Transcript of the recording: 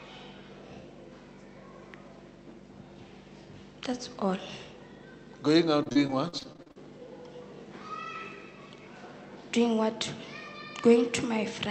That's all. Going out doing what? Doing what? Going to my